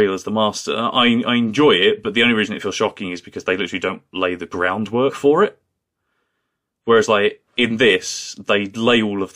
reveal as the master. I I enjoy it, but the only reason it feels shocking is because they literally don't lay the groundwork for it. Whereas like in this, they lay all of